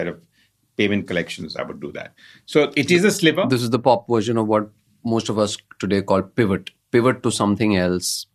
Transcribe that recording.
of payment collections. I would do that. So it is a sliver. This is the pop version of what most of us today call pivot. Pivot to something else